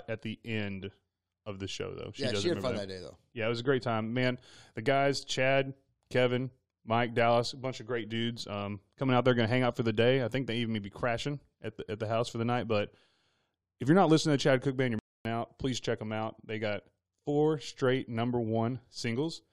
at the end of the show, though. She yeah, she had fun that. that day, though. Yeah, it was a great time, man. The guys, Chad, Kevin, Mike, Dallas, a bunch of great dudes um, coming out there, going to hang out for the day. I think they even may be crashing at the, at the house for the night. But if you're not listening to Chad Cook Band, you're out. Please check them out. They got four straight number one singles.